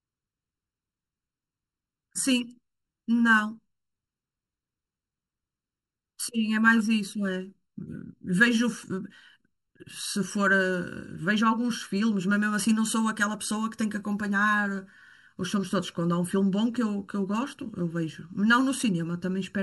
Sim, não. Sim, é mais isso, é. Vejo, f- se for, eh, vejo alguns filmes, mas mesmo assim não sou aquela pessoa que tem que acompanhar os filmes todos. Quando há um filme bom que eu, que eu gosto, eu vejo. Não no cinema, também espero